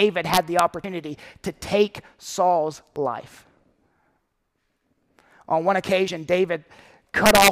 David had the opportunity to take Saul's life. On one occasion, David cut